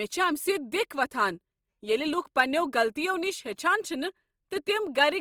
مےٚ چھ امہ سۭتۍ دِکھ وۄتھان ییٚلہِ لوٗکھ پنٛنٮ۪و غلطیو نش ہیٚچھان چھنہٕ تہٕ تمہٕ گر